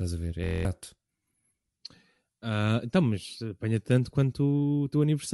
estás a ver? É chato. Ah, então, mas apanha tanto quanto o teu aniversário.